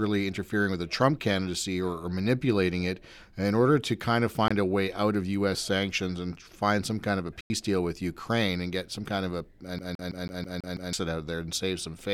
really interfering with the Trump candidacy or, or, manipulating it in order to kind of find a way out of U.S. sanctions and find some kind of a peace deal with Ukraine and get some kind of a, an exit out of there and save some